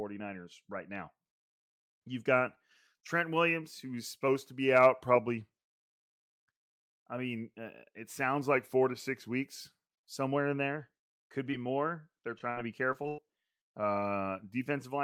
49ers right now. You've got Trent Williams, who's supposed to be out probably, I mean, uh, it sounds like four to six weeks, somewhere in there. Could be more. They're trying to be careful. Uh, defensive